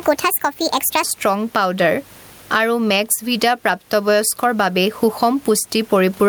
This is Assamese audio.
কোঠাছ কফি এক্সট্ৰা ষ্ট্ৰং পাউদাৰ আৰু মেক্সভিদা প্ৰাপ্তবয়স্কৰ বাবে সুষম পুষ্টি পৰিপূৰক